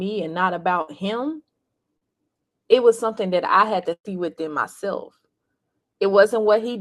me and not about him, it was something that I had to see within myself. It wasn't what he